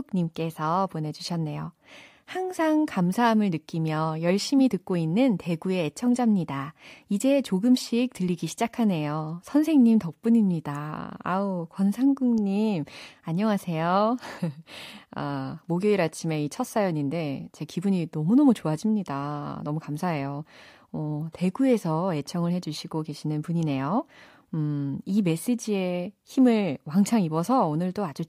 권삼국님께서 보내주셨네요. 항상 감사함을 느끼며 열심히 듣고 있는 대구의 애청자입니다. 이제 조금씩 들리기 시작하네요. 선생님 덕분입니다. 아우, 권상국님, 안녕하세요. 아, 목요일 아침에 이 첫 사연인데 제 기분이 너무너무 좋아집니다. 너무 감사해요. 어, 대구에서 애청을 해주시고 계시는 분이네요. 음, 이 메시지에 힘을 왕창 입어서 오늘도 아주